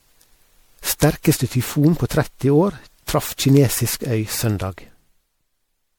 Sterkeste tyfon på 30 år traff kinesisk øy søndag.